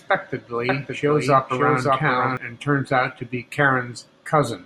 unexpectedly shows up around town and turns out to be Karen's cousin.